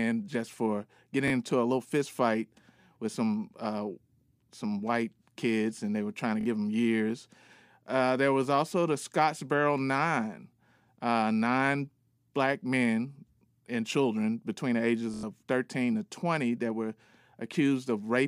men just for getting into a little fist fight with some uh, some white kids, and they were trying to give them years. Uh, there was also the Scottsboro Nine, uh, nine black men and children between the ages of 13 to 20 that were accused of